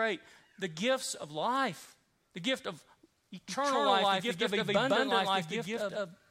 the gifts of life, the gift of eternal life, the gift of abundant life, the gift of